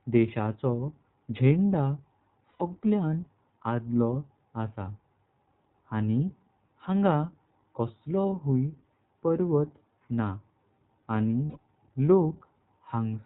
देशाचो झेंडा सगळ्यान आडलो आसा। आनि हांगा कसलो आवी पर्वत। ना आनि लोक हंसार